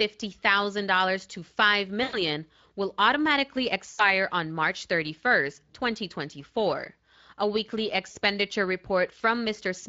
$750,000 to 5 million will automatically expire on March 31st, 2024. A weekly expenditure report from Mr.